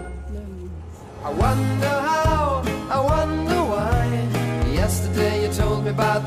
I wonder how, I wonder why. Yesterday you told me about